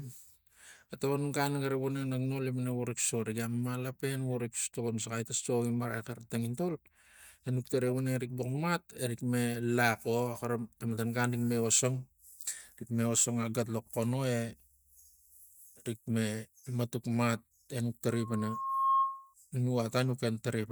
ga togon gan gara vo neng nak noli pana vo rik so riga malapen vo rik tokon saxai tang so gi maraxai xari tangintol e nuk tarai voneng rik vux mat erik me lax o xematan gan rik me osong rik me osong agat lo xono e rik me matuk mat. E nuk tarai pana nu ata nu ken tarai